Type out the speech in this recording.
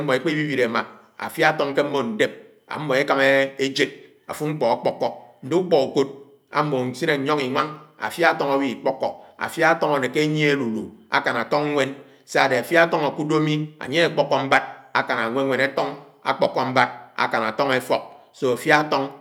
ámmó ekpé wiwile emá afiá atóng ké mmó ñdép mmo ekámá ejed áfùrò ñkpó akpolo. nde úkpo-úkót ámmó nsine nyōng inwáng afia atọng àwi ikpọ́kó, afia atóng aneke ányié aluhi akán atóng ñwén sa-ade afia atóng akude mi ányé akpọkọt mbád anam ànwénwén átóng, akpọkọ mbád akán atóng èfọ́k, so afia afọ́ng